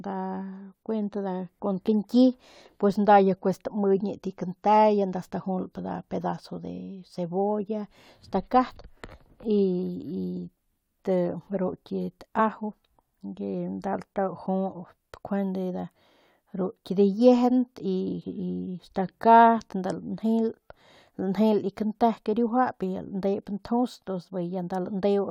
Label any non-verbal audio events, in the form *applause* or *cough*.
kuent kun kañki pues nda kue stamiñit biu kante ya nda stajulp nda pedazo de cebolla stakat *noise* y ru kit ajo y nda stajuts ru ki diyiejent y stakat nda lanjel biu kante riujap y nda landep njus y ntus bijiy ya nda landeu